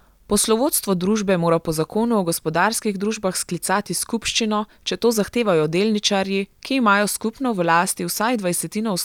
Poslovodstvo družbe mora po zakonu o gospodarskih družbah sklicati skupščino, če to zahtevajo delničarji, ki imajo skupno v lasti vsaj dvajsetino